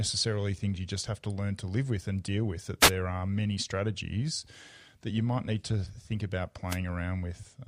necessarily things you just have to learn to live with and deal with. That there are many strategies that you might need to think about playing around with,